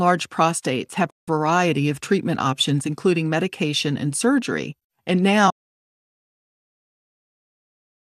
enlarged prostates have variety of treatment options, including medication and surgery. And now